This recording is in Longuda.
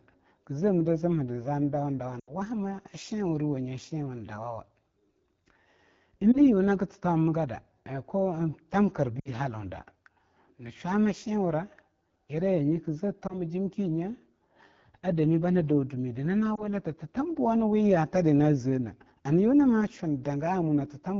ki zea mii da zimhe da zani daawanidawa nii wahama shenwura wanye shenwung daa woh indii yunna gea thtomi gada ko tamkirbi halaung da nii shwama shenwura yirayanye ke thitoma jemki nye a dami bani daung dumi de naja wela fa thitam buwani we yaa tada zeeneh anii yunna maa shun danga muna naa thitam